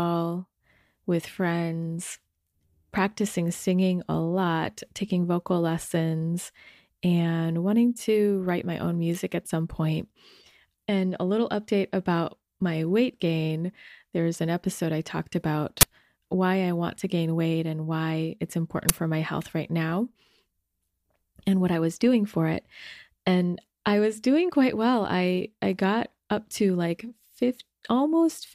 with friends, practicing singing a lot, taking vocal lessons, and wanting to write my own music at some point. And a little update about my weight gain. There's an episode I talked about why I want to gain weight and why it's important for my health right now and what I was doing for it. And I was doing quite well. I I got up to like 50, almost